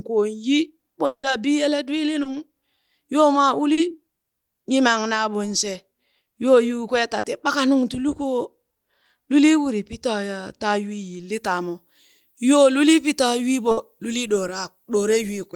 nunkooŋ yi, ɓon daa biyele dwiilinung yoo mwa uli nyimam naaɓon she yoo yukwee ta ti ɓaka nung ti luko lulii wuri pi ya ta ywii yilli ta mo, yo luli pi ta ywii ɓo, lulli ɗora kw ɗoore ywii kwin,